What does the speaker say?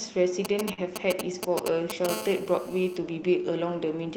resident have had is for a sheltered boardwalk to be built along the main